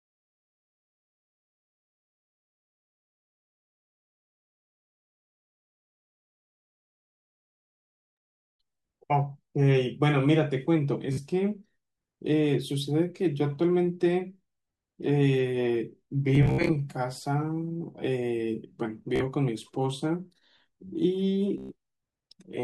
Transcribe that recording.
Oh, eh, bueno, mira, te cuento, es que eh, sucede que yo actualmente eh, vivo en casa, eh, bueno, vivo con mi esposa. Y